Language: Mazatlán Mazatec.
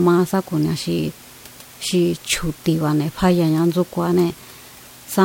ma sá ku̱nia xi chju̱ti̱ba̱ne̱ fáyaña ndsúkuanee̱ sá